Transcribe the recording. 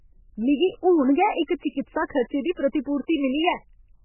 मिगी हून गै इक चकित्सा खर्चे दी प्रतिपूर्ति मिली ऐ।